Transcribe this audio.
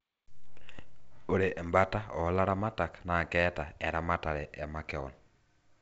ore embata oo laramtak naa keeta eramatare emakewon.